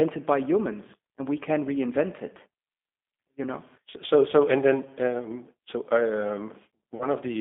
invented by humans and we can reinvent it you know so so and then um, so um, one of the